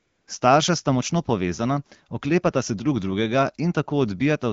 Starša sta močno povezana, oklepata se drug drugega in tako odbijata